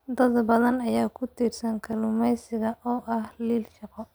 Dad badan ayaa ku tiirsan kalluumeysiga oo ah il shaqo.